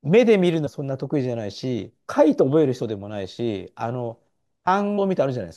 目で見るのそんな得意じゃないし、書いて覚える人でもないし、あの、単帳みたいなのあるじゃないで